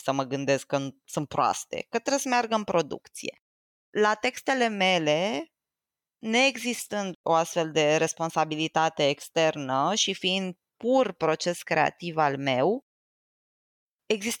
să mă gândesc că sunt proaste, că trebuie să meargă în producție. La textele mele neexistând o astfel de responsabilitate externă și fiind pur proces creativ al meu, există